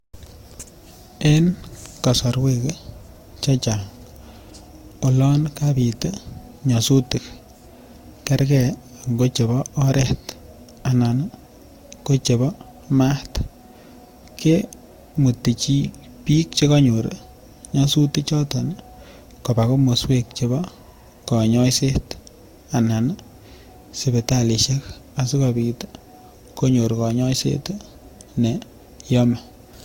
En kasorwek che chang olon kabit nyosutik kerkei ngochebo oret ana ngo chebo maat kemuti biik chekanyor nyasutik choton koba komoswek chebo konyoiset anan sipitalishek asikobit konyor konyoiset ne yomei